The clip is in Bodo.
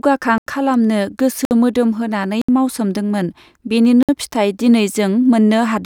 जवगाकांग खालामनो गोसो मोदोम होनानै मावसोमदोंमोन बेनिनो फिथाइ दिनै जों मोननो